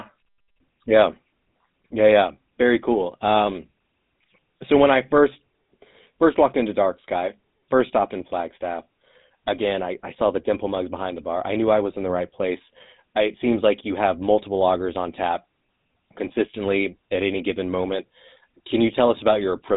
Yeah. Yeah, yeah. Very cool. Um, so when I first first walked into Dark Sky, first stopped in Flagstaff, again, I, I saw the dimple mugs behind the bar. I knew I was in the right place. I, it seems like you have multiple lagers on tap consistently at any given moment. Can you tell us about your approach